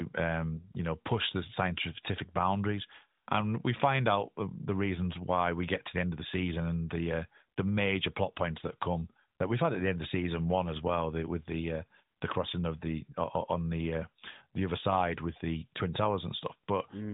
um, you know push the scientific boundaries and we find out the reasons why we get to the end of the season and the uh, the major plot points that come that we've had at the end of season one as well the, with the uh, the crossing of the uh, on the uh, the other side with the twin towers and stuff. But mm.